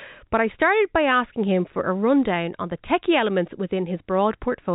But I started by asking him for a rundown on the techie elements within his broad portfolio.